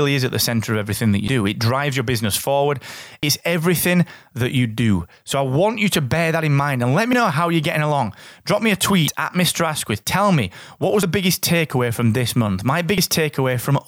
is at the center of everything that you do. It drives your business forward, it's everything that you do. So I want you to bear that in mind and let me know how you're getting along. Drop me a tweet at Mr. Asquith. Tell me what was the biggest takeaway from this month? My biggest takeaway from